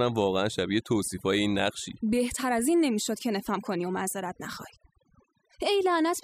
واقعا شبیه توصیفای این نقشی بهتر از این نمیشد که نفهم کنی و معذرت نخوای ای لعنت